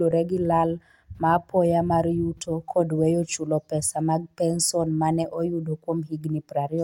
gi lal ma apoya mar yuto kod weyo chulo pesa mag penson ma ne oyudo kuom higini